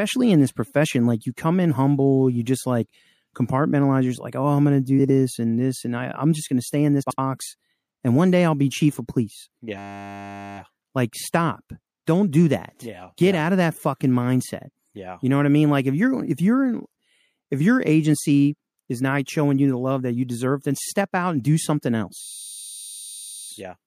Especially I, in this profession. Like you come in humble, you just like compartmentalize yourself, like, oh, I'm gonna do this and this, and I, I'm just gonna stay in this box and one day I'll be chief of police. Yeah. Like stop. Don't do that. Yeah. Get yeah. out of that fucking mindset. Yeah. You know what I mean? Like if you're if you're in if your agency is not showing you the love that you deserve, then step out and do something else. Yeah.